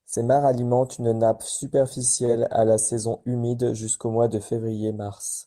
Ces mares alimentent une nappe superficielle à la saison humide jusqu’au mois de février-mars.